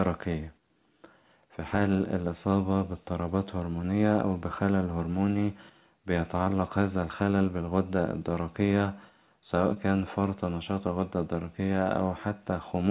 الدرقية في حال الإصابة باضطرابات هرمونية أو بخلل هرموني بيتعلق هذا الخلل بالغدة الدرقية سواء كان فرط نشاط الغدة الدرقية أو حتى خمول